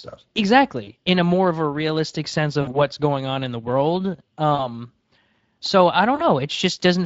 stuff. Exactly. In a more of a realistic sense of what's going on in the world. Um, so, I don't know. It just doesn't